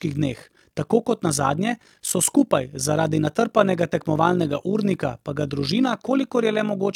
dneh, tako kot nazadnje, so skupaj, zaradi natrpanega tekmovalnega urnika pa ga družina, kolikor je le mogoče,